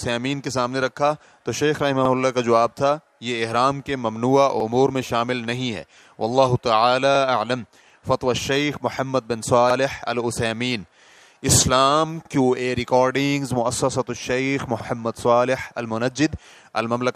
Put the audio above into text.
علسمین کے سامنے رکھا تو شیخ رحمہ اللہ کا جواب تھا یہ احرام کے ممنوعہ امور میں شامل نہیں ہے واللہ تعالی اعلم فتو الشیخ محمد بن صالح صحلسمین اسلام کیو اے ریکارڈنگز مؤسسۃ الشیخ محمد صالح المنجد الملکۃ